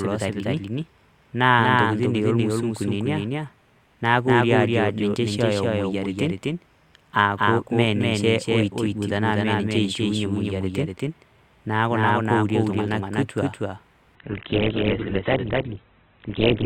lo sipitalini naa ntokitin ormusung'u nena, naaku eure aajo ninje oshi oyau moyiaritin aaku me ninje oitibu tenaa mee ninje oishiunye moyiaritin. neeku naa keure iltung'anak kituak irkeek le sipitali neeku irkeek